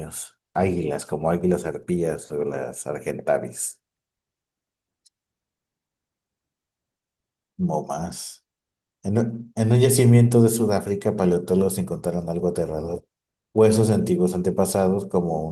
niños, águilas, como águilas arpías o las argentavis. No más. En un, en un yacimiento de Sudáfrica, paleontólogos encontraron algo aterrador. Huesos de antiguos antepasados, como